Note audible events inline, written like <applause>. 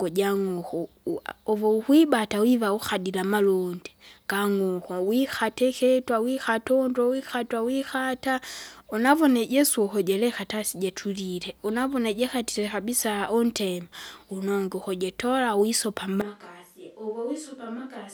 jang'uku, <noise> u- uvukwibata wiva ukadile amarundi <noise> gang'uku wikate ikite untu, wikata wikata, <noise> unavuna ijisuku jilikatasi jitulile, unavuna jikatile kabisa untemo, <noise> ununge ukujitola wisopa mmakasi, uvuwisopa mmakasi